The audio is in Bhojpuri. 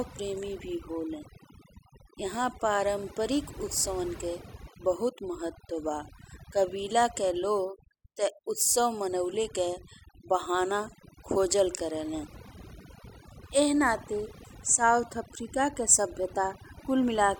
प्रेमी भी होले। एहां पारंपरिक उत्सवन के बहुत महत्व बा। कबीला के लोग ते उत्सव मनावे के बहाना खोजल करेले। इहि नाते साउथ अफ्रिका के सभ्यता कुल मिलाके